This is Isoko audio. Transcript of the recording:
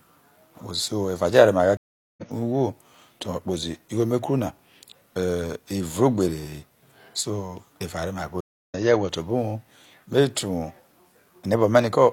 na so eva je were ome gaga ugho uti muho ekpozi no igho me kru na i urugberuo so eva were ome gaga keme ugho uti muho ekpozi no igho me kru na i uru gberuo so eva were ome byaya ode na no me je hwe te obo uwou me te awoii neigbor me ho ko